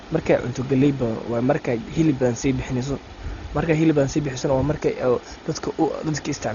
cunto galey badan waa markey hilib sii bixineyso markas neh waa marka dadka iska leh ey